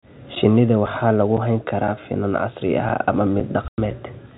Shinnida waxaa lagu hayn karaa finan casri ah ama mid dhaqameed.